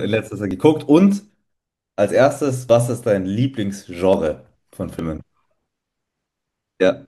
in letzter Zeit geguckt? Und als erstes, was ist dein Lieblingsgenre von Filmen? Ja,